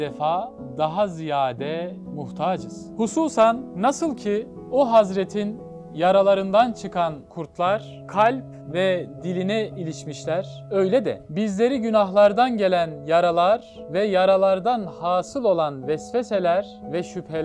defa daha ziyade muhtacız. Hususan nasıl ki o Hazret'in Yaralarından çıkan kurtlar kalp ve diline ilişmişler. Öyle de bizleri günahlardan gelen yaralar ve yaralardan hasıl olan vesveseler ve şüpheler